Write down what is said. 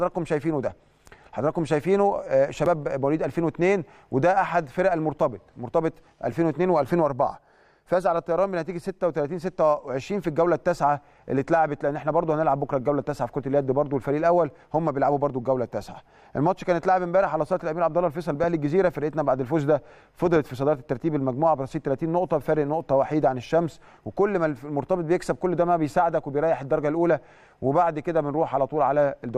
حضراتكم شايفينه ده حضراتكم شايفينه آه، شباب مواليد 2002 وده احد فرق المرتبط مرتبط 2002 و2004 فاز على الطيران بنتيجه 36 26 في الجوله التاسعه اللي اتلعبت لان احنا برضو هنلعب بكره الجوله التاسعه في كره اليد برضو الفريق الاول هم بيلعبوا برضو الجوله التاسعه الماتش كان اتلعب امبارح على صاله الامير عبد الله الفيصل باهلي الجزيره فرقتنا بعد الفوز ده فضلت في صداره الترتيب المجموعه برصيد 30 نقطه بفارق نقطه وحيده عن الشمس وكل ما المرتبط بيكسب كل ده ما بيساعدك وبيريح الدرجه الاولى وبعد كده بنروح على طول على